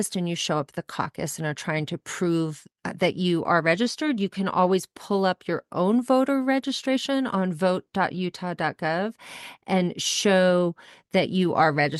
list and you show up the caucus and are trying to prove uh, that you are registered, you can always pull up your own voter registration on vote.utah.gov and show that you are registered